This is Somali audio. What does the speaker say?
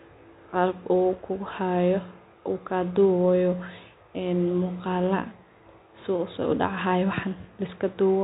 muqal kaduwayo wax walbo shegeyso kaduwayo een muqala su usodacayo waxan liskaduwo.